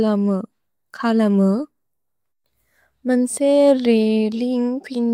सलमु कलमु। मन्से रे लिन्ग् पिन